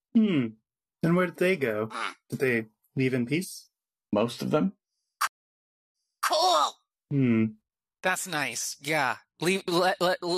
Hmm. And where did they go? Did they leave in peace? Most of them. Cool. Hmm. That's nice. Yeah. Leave, le- le-